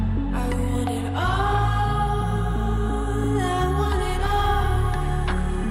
I want it all